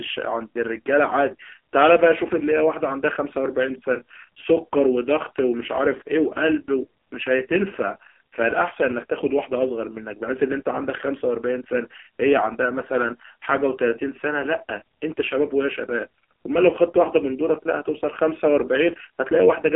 الش... عند الرجاله عادي تعالى بقى شوف اللي هي واحده عندها 45 سنه سكر وضغط ومش عارف ايه وقلب و... مش هتنفع فالاحسن انك تاخد واحده اصغر منك بحيث ان انت عندك 45 سنه هي عندها مثلا حاجه و30 سنه لا انت شباب وهي شباب امال لو خدت واحده من دورك لا هتوصل 45 هتلاقي واحده